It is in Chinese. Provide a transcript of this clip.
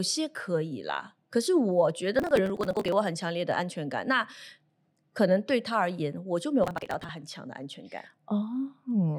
些可以啦。可是我觉得那个人如果能够给我很强烈的安全感，那可能对他而言，我就没有办法给到他很强的安全感。哦，